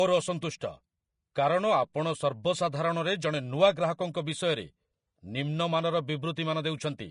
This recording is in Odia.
ଘୋର ଅସନ୍ତୁଷ୍ଟ, କାରଣ ଆପଣ ସର୍ବସାଧାରଣରେ ଜଣେ ନୂଆ ଗ୍ରାହକଙ୍କ ବିଷୟରେ ନିମ୍ନ ମାନର ବିବୃତିମାନ ଦେଉଛନ୍ତି,